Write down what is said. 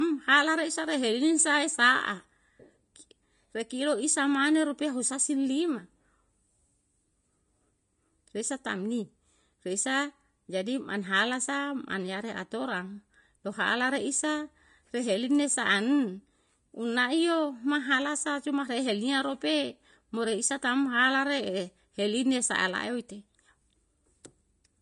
ta'm hala re isa re heli sae sa'a. re kilo isa mane rupiah husasin lima, reisa ta'mni, reisa jadi m'an hala sa m'an yare atorang to hala re isa tehelin ne sa'an una i yo ma hala sa cuma rehel nia rope mo re isa ta'm hala re'e helin nie sa'a lae oite